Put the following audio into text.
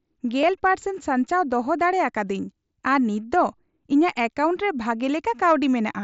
᱑᱐% ᱥᱟᱧᱪᱟᱣ ᱫᱚᱦᱚ ᱫᱟᱲᱮ ᱟᱠᱟᱫᱟᱹᱧ ᱟᱨ ᱱᱤᱛ ᱫᱚ ᱤᱧᱟᱜ ᱮᱠᱟᱣᱩᱱᱴ ᱨᱮ ᱵᱷᱟᱜᱮ ᱞᱮᱠᱟ ᱠᱟᱹᱣᱰᱤ ᱢᱮᱱᱟᱜᱼᱟ